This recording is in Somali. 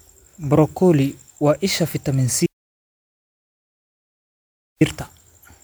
Broccoli: waa isha fiitamiin C, dhirta.